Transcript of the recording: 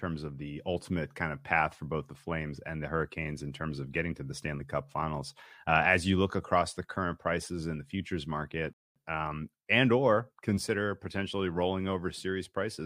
terms of the ultimate kind of path for both the Flames and the Hurricanes in terms of getting to the Stanley Cup Finals. Uh, as you look across the current prices in the futures market, um, and or consider potentially rolling over series prices